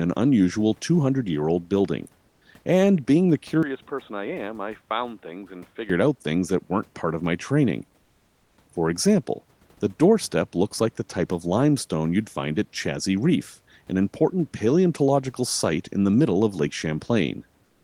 an unusual 200 year old building. And being the curious person I am, I found things and figured out things that weren't part of my training. For example, the doorstep looks like the type of limestone you'd find at Chazy Reef, an important paleontological site in the middle of Lake Champlain.